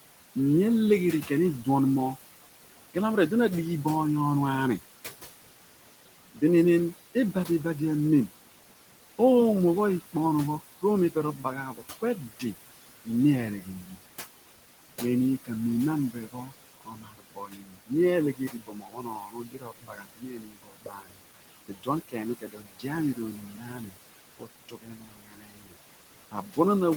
mi alegheri uluon mo ghalamo r'iduon adighi booni ohnu aami bininim ibadi badi amem oomo ikpo ohm pho r'oomo pho ipe roba ghan bo ku/edi mi alegheri ku emigh k'amem amuphe pho umar bo imi ku mi alegheri bo mo opon ohnu di r'oba ghan ku mi amigh bo obaani pho iduon keeni keeh ode ami r'ooniin ami utughemi ani ghein limi, r'abunon awe